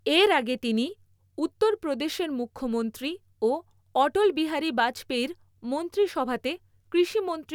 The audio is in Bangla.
এর আগে তিনি উত্তর প্ৰদেশের মুখ্যমন্ত্ৰী ও অটল বিহারী বাজপেয়ীর মন্ত্ৰীসভাতে কৃষিমন্ত্ৰীর